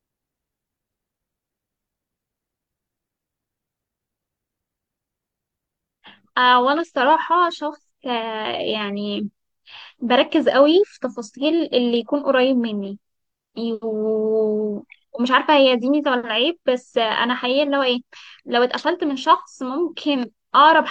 آه وأنا الصراحة شخص آه يعني بركز قوي في تفاصيل اللي يكون قريب مني و- ومش عارفة هي دي ميزة ولا عيب بس آه أنا حقيقة لو إيه لو اتقفلت من شخص ممكن أقرب